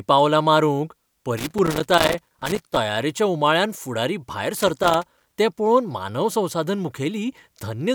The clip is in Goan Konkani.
पावलां मारूंक परिपूर्णताय आनी तयारेच्या उमाळ्यान फुडारी भायर सरता तें पळोवन मानव संसाधन मुखेली धन्य